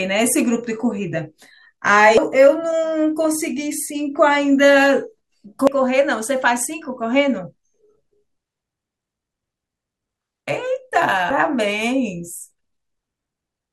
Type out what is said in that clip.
né? Esse grupo de corrida. Aí eu, eu não consegui cinco ainda correr, não. Você faz cinco correndo? Tá, parabéns.